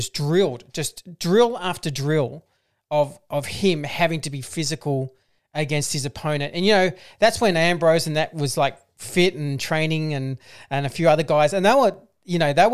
just drilled, just drill after drill of of him having to be physical against his opponent. And you know, that's when Ambrose and that was like fit and training and and a few other guys, and they were you know they were